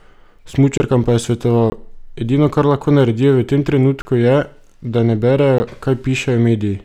Smučarkam pa je svetoval: "Edino, kar lahko naredijo v tem trenutku, je, da ne berejo, kaj pišejo mediji.